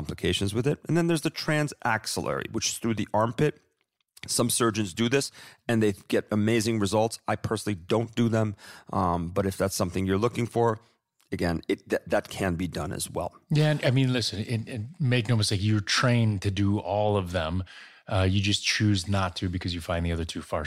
complications with it. And then there's the transaxillary, which is through the armpit some surgeons do this and they get amazing results. I personally don't do them, um, but if that's something you're looking for, again, it th- that can be done as well. Yeah, I mean, listen, and, and make no mistake, you're trained to do all of them. Uh, you just choose not to because you find the other two far